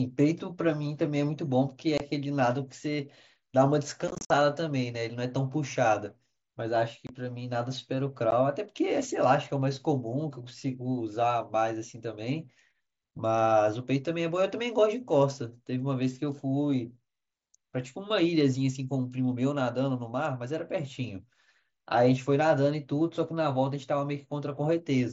peito pra mim também é muito bom, porque é aquele nado que você dá uma descansada também, né? Ele não é tão puxado. Mas acho que pra mim nada supera o crawl, até porque, sei lá, acho que é o mais comum, que eu consigo usar mais assim também. Mas o peito também é bom. Eu também gosto de costa. Teve uma vez que eu fui pra tipo uma ilhazinha assim com um primo meu nadando no mar, mas era pertinho. Aí a gente foi nadando e tudo, só que na volta a gente tava meio que contra a correnteza.